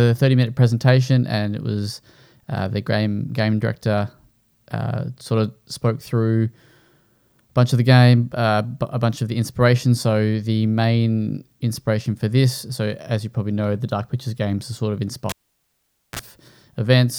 a 30 minute presentation, and it was uh, the game game director uh, sort of spoke through a bunch of the game, uh, a bunch of the inspiration. So the main inspiration for this, so as you probably know, the Dark Pictures games are sort of inspired life events,